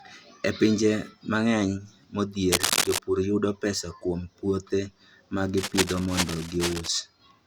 E pinje mang'eny modhier, jopur yudo pesa kuom puothe ma gipidho mondo gius.